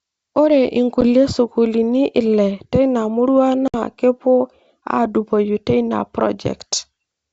Ore inkulie sukuulini ile teina murua naa keepuo aadupoi teina project .